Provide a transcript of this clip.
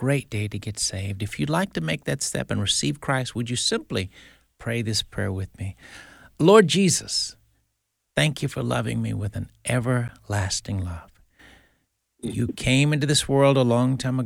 great day to get saved. If you'd like to make that step and receive Christ, would you simply pray this prayer with me? Lord Jesus, thank you for loving me with an everlasting love. You came into this world a long time